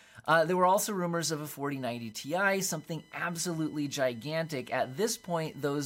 uh, there were also rumors of a 4090 Ti, something absolutely gigantic. At this point, those